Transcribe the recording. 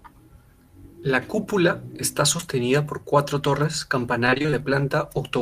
La cúpula está sostenida por cuatro torres campanario de planta